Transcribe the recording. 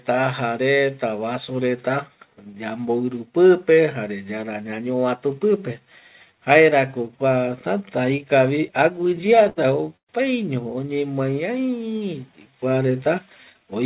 taja reta, vaso reta yamboiru pipe jare ñañovatu pipe jaerako kua täta ikavi aguiyeara opaiño oñemoai ai kua reta